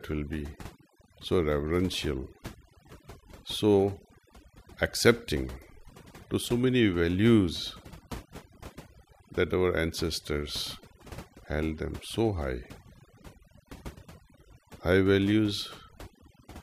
will be so reverential, so accepting to so many values that our ancestors held them so high? High values,